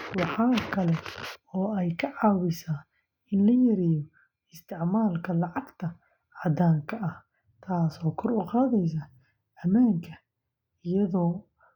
Waxa kale oo ay ka caawisaa in la yareeyo isticmaalka lacagta caddaanka ah taasoo kor u qaadaysa ammaanka, iyadoo